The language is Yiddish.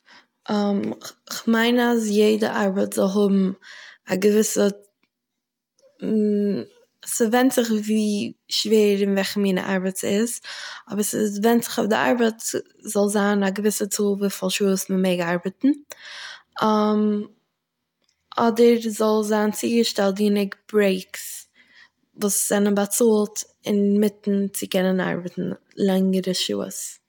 כ'מיין אז יעדער ארבעט זאל האבן א געוויסע- ס'ווענדט זיך ווי שווער און וועלכע מין ארבעט ס'איז. אבער ס'איז ווענדט זיך אויף די ארבעט זאל זיין א געוויסע צאל וויפיל שעות מען מעג ארבעטן, אדער זאל זיין צוגעשטעלט ברעיקס וואס זענען באצאלט אינמיטן צו קענען ארבעטן לאנגערע שעות